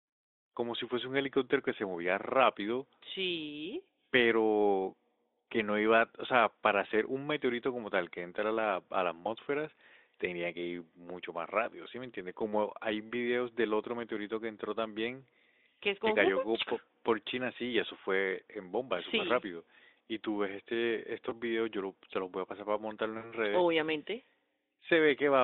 Como si fuese un helicóptero que se movía rápido. Sí. Pero que no iba, o sea, para hacer un meteorito como tal que entra a, la, las atmósferas, tenía que ir mucho más rápido, ¿sí me entiendes? Como hay videos del otro meteorito que entró también, que, cayó por, China, sí, y eso fue en bomba, eso fue rápido y tú ves este, estos videos, yo te los voy a pasar para montarlos redes. Obviamente. Se ve que va